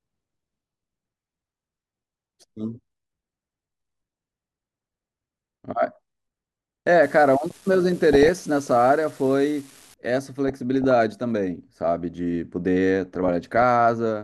Sim. Ah, É, cara, um dos meus interesses nessa área foi essa flexibilidade também, sabe? De poder trabalhar de casa